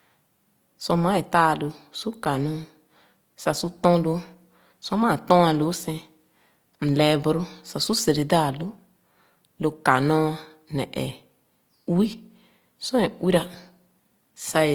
sor māān é taa lōō, su ka nɔɔn sah su tɔ̄n lōō, sir māān é taa lōō, su ka nɔɔn sah su tɔn. Sor maa tɔn ā loo sēn, m’lɛɛ boro sahsu sere daa-lu. Lo ka nɔɔn neh yɛɛ, uwi, sor é uwira, sah é